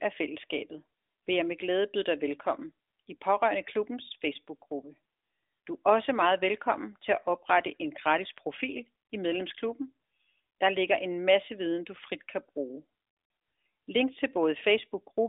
af fællesskabet, vil jeg med glæde byde dig velkommen i Pårørende Klubbens Facebook-gruppe. Du er også meget velkommen til at oprette en gratis profil i medlemsklubben der ligger en masse viden, du frit kan bruge. Link til både Facebook-gruppe